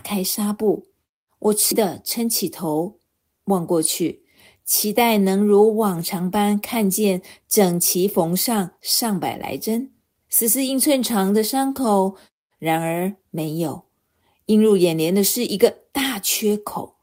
开纱布。我吃的撑起头，望过去。期待能如往常般看见整齐缝上上百来针、十四英寸长的伤口，然而没有。映入眼帘的是一个大缺口，